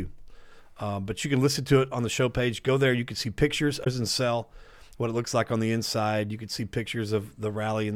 Uh, but you can listen to it on the show page. Go there. You can see pictures prison cell, what it looks like on the inside. You can see pictures of the rally and,